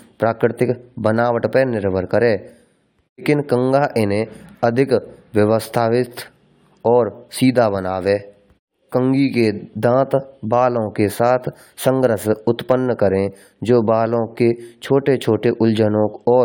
प्रकृति निर्माण पर निर्भर करें। लेकिन कांगें इन्हें अधिक व्यवस्थित और सीधा बनाए। कांगी के दांत बालों के साथ संघर्ष उत्पन्न करें। जो बालों के छोटे-छोटे उलझनों को और